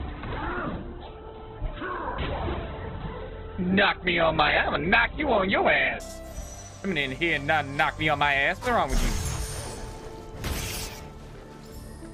Knock me on my I'm gonna knock you on your ass. Coming in here and not knock me on my ass. What's wrong with you?